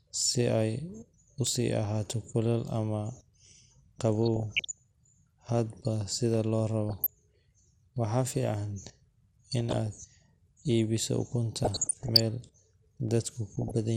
si ay u sii ahaato kulul ama qabow hadba sida loo rabo. Waxaa fiican in aad iibiso ukunta meel dadku ku badan